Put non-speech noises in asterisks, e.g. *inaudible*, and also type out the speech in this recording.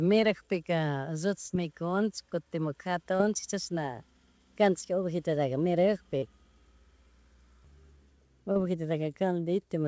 mirakpika, lluchushpa mikunchik kuti *noise* jatunchik chasna, kanchika ovejitataka mirakpika *noise* ovejitataka calditota ima